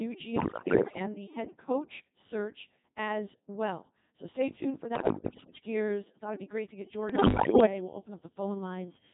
new GM hire and the head coach search as well. So stay tuned for that. We're going to switch gears. I thought it'd be great to get Jordan on right away. We'll open up the phone lines